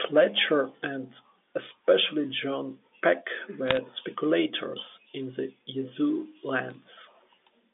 Fletcher and especially John Peck were speculators in the Yazoo lands.